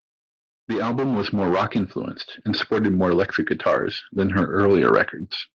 The album was more rock-influenced and sported more electric guitars than her earlier records.